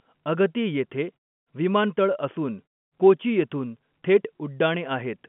अगती येथे विमानतळ असून कोची येथून थेट उड्डाणे आहेत.